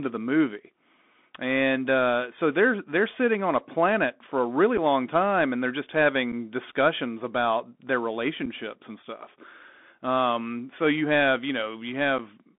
of the movie. And uh, so they're they're sitting on a planet for a really long time, and they're just having discussions about their relationships and stuff. Um, so you have you know you have